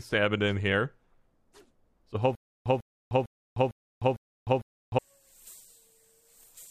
salmon in here. So hopefully